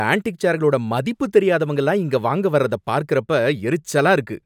Antique சேர்களோட மதிப்பு தெரியாதவங்க எல்லாம் இத வாங்க வர்றத பார்க்கறப்ப எரிச்சலா இருக்கு.